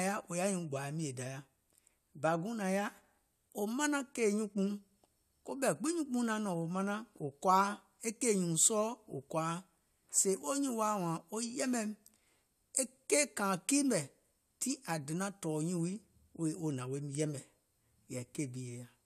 yaȧ wò yaȧ nyuùŋ gbòȧ mìè Dayȧ, e bȧ guùŋ nȧŋ yaȧ wò manaŋ kèè nyuùnkpùuŋ, koɓɛ̀ gbiŋ nyuùnkpùuŋ naŋ nɔ̀ŋ wo manaŋ wò kɔ̀ȧa, kèì nyùùŋ sɔɔ wò kɔ̀ȧa, sèè wo nyùùŋ woȧ wȧȧŋ wo yɛmɛ̀im e keì kȧȧìŋ kii mɛ̀ tiŋ ȧŋ donȧŋ tɔ̀ɔ̀ nyùùŋ wii wèè wo hnàŋ woim yɛmɛ̀ yɛ̀ì keì bi è yaȧ.